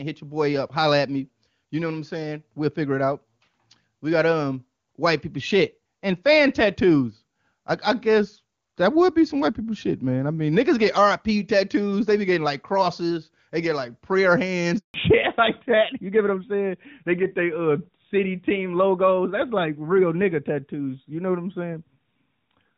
Hit your boy up, holla at me. You know what I'm saying? We'll figure it out. We got um white people shit and fan tattoos. I, I guess that would be some white people shit, man. I mean, niggas get RIP tattoos. They be getting like crosses. They get like prayer hands shit like that. You get what I'm saying? They get their uh, city team logos. That's like real nigga tattoos. You know what I'm saying?